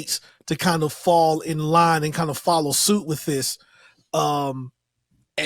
to kind of fall in line and kind of follow suit with this. Um,